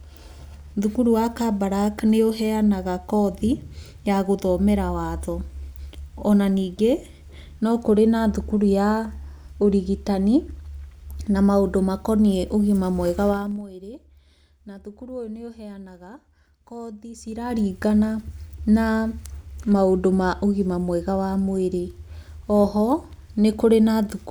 thukuru wa Kabarak nĩ ũheanaga kothi ya gũthomera watho. Ona ningĩ no kũrĩ na thukuru ya ũrigitani na maũndũ makoniĩ ũgima mwega wa mwĩrĩ. Na thukuru ũyũ nĩ ũheanaga kothi ciraringana na maũndũ ma ũgima mwega wa mwĩrĩ. O ho nĩ kũrĩ na